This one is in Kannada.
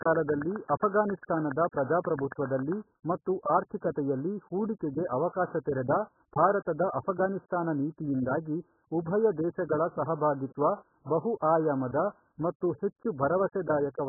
ಕಾಲದಲ್ಲಿ ಅಫಘಾನಿಸ್ತಾನದ ಪ್ರಜಾಪ್ರಭುತ್ವದಲ್ಲಿ ಮತ್ತು ಆರ್ಥಿಕತೆಯಲ್ಲಿ ಹೂಡಿಕೆಗೆ ಅವಕಾಶ ತೆರೆದ ಭಾರತದ ಅಪಘಾನಿಸ್ತಾನ ನೀತಿಯಿಂದಾಗಿ ಉಭಯ ದೇಶಗಳ ಸಹಭಾಗಿತ್ವ ಬಹು ಆಯಾಮದ ಮತ್ತು ಹೆಚ್ಚು ಭರವಸೆದಾಯಕ